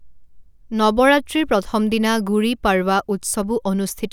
নৱৰাত্ৰিৰ প্ৰথম দিনা, গুড়ি পড়ৱা উৎসৱো অনুষ্ঠিত